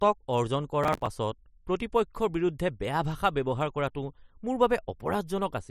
শতক অৰ্জন কৰাৰ পাছত প্ৰতিপক্ষৰ বিৰুদ্ধে বেয়া ভাষা ব্যৱহাৰ কৰাটো মোৰ বাবে অপৰাধজনক